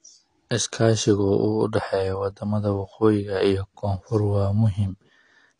Iskaashiga u dhexeeya wadamada waqooyi iyo koonfur waa muhiim